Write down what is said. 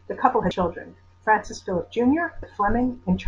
the couple had children: Francis Philip Junior Fleming, and